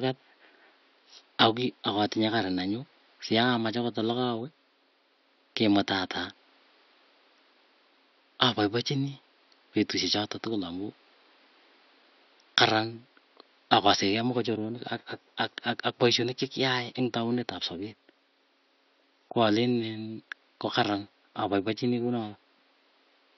kurgat aki akatinye kari nenyu siakamach. Alakawe kimuttata apaipochinii petusye choto tukul amuu, karan. Akasekei mogochoronik ak ak ak poisyonik chekiay eng taunet ap sapet koaleniin kokaran apaipachinii kunoto.